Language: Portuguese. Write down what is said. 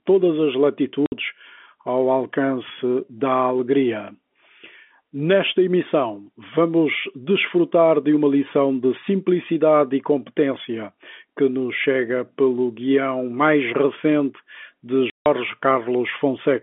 todas as latitudes ao alcance da alegria. Nesta emissão, vamos desfrutar de uma lição de simplicidade e competência que nos chega pelo guião mais recente de Jorge Carlos Fonseca,